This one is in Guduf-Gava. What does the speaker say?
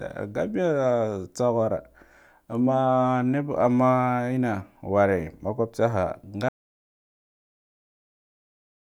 ngabiyu an tsakhira amma nebo, amma enna worre makub tsaha nga yangabo